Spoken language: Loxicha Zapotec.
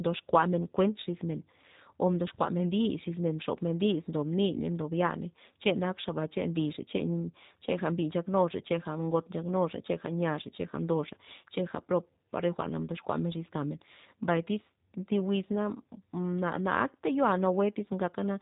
ndoxkuamen kuen xis men o mdoxkuamen dis xis men o mxobna dis xis men ndob niney ndob yaney che nak xaba che nlixey che cheja mbina nxaknuxa cheja xagot nchaknuxa cheja nyaxa cheja ndoxa cheja plopa re jwa'na mdoxkuamen xis tamen, mbay tyz thi wiz na- na akta yo nawue tyz ngakana